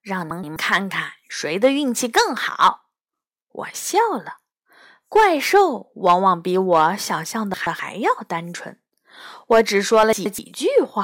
让你们看看谁的运气更好。”我笑了，怪兽往往比我想象的还要单纯。我只说了几句